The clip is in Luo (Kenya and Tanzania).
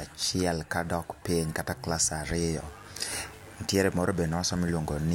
achiel kadok piny, kata klas ariyo. Nitiere moro be newasomo miluongo